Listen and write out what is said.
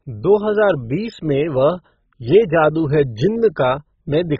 दो हजार बीस में वह ये जादू है जिन्न का में